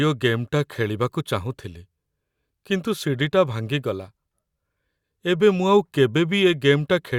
ଗେମ୍‌ଟା ଖେଳିବାକୁ ଚାହୁଁଥିଲି, କିନ୍ତୁ ସି.ଡି.ଟା ଭାଙ୍ଗିଗଲା । ଏବେ ମୁଁ ଆଉ କେବେ ବି ଏ ଗେମ୍‌ଟା